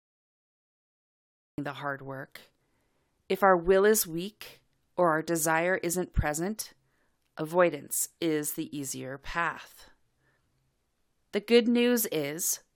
the hard work, if our will is weak or our desire isn't present, avoidance is the easier path. The good news is